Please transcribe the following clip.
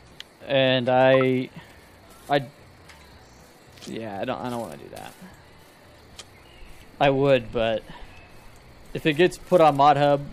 And I I yeah, I don't I don't want to do that. I would, but if it gets put on Mod Hub,